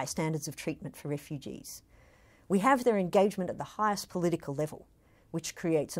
standards of treatment for refugees. We have their engagement at the highest political level, which creates an